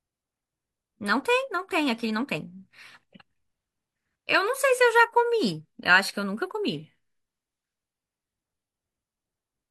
Não tem, não tem, aqui não tem. Eu não sei se eu já comi. Eu acho que eu nunca comi.